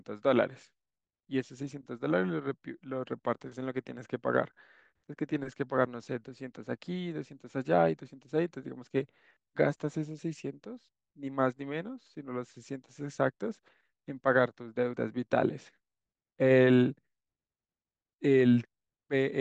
dólares. Y esos 600 dólares los, repi- los repartes en lo que tienes que pagar. es que tienes que pagar, no sé, 200 aquí, 200 allá y 200 ahí. Entonces, digamos que gastas esos seiscientos ni más ni menos, sino los 600 exactos, en pagar tus deudas vitales. El, el eh,